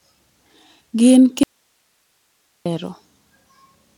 Gin kit ahero